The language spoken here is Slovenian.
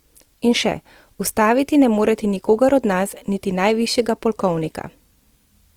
In še: 'Ustaviti ne morete nikogar do nas, niti najvišjega polkovnika.